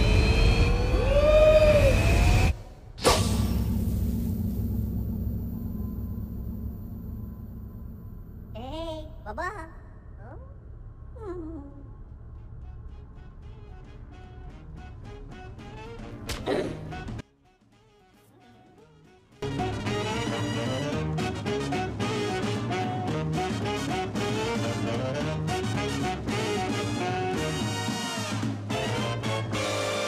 吧。